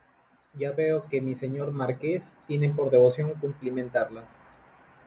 ya veo que mi Señor Marqués tiene por devoción cumplimentarlas.